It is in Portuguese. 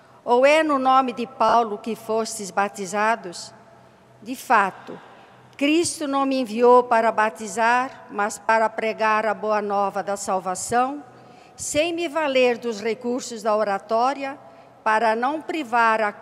Ou é no nome de Paulo que fostes batizados? De fato, Cristo não me enviou para batizar, mas para pregar a boa nova da salvação, sem me valer dos recursos da oratória, para não privar a